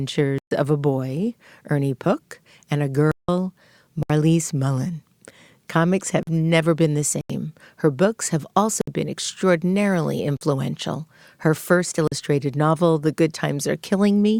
adventures of a boy, Ernie Pook, and a girl, Marlys Mullen. Comics have never been the same. Her books have also been extraordinarily influential. Her first illustrated novel, The Good Times Are Killing Me,